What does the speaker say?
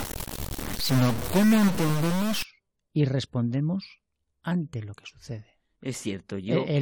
sino cómo entendemos y respondemos ante lo que sucede. Es cierto, yo. Él